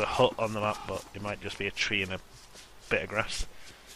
a hut on the map, but it might just be a tree and a bit of grass.